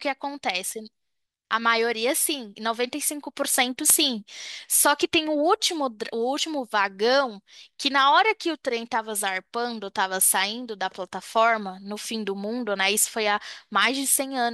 que acontece? A maioria sim, 95% sim. Só que tem o último, dr- o último vagão que na hora que o trem estava zarpando, estava saindo da plataforma, no fim do mundo, né? Isso foi há mais de 100 anos